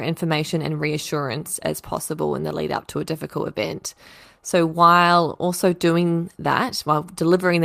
information and reassurance as possible in the lead up to a difficult event. So, while also doing that, while delivering